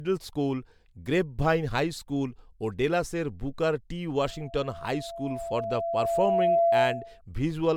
middle school, Grapevine high school ও ডেলাসের Booker T Washington high school for the performing and visual